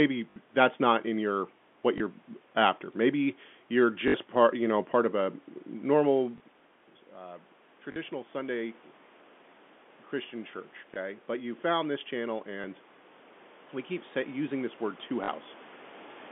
maybe that's not in your what you're after. Maybe you're just part, you know, part of a normal, uh, traditional Sunday Christian church. Okay, but you found this channel and we keep using this word two house.